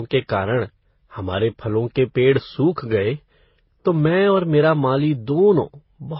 के कारण हमारे फलों के पेड़ सूख गए तो मैं और मेरा माली दोनों